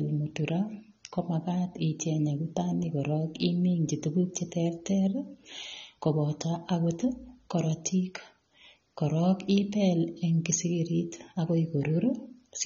muturaa ko magat icheng akutanik korok iminji tuguk cheterter, koboto agot korotik. Korok ibel eng kisigirit agoi korur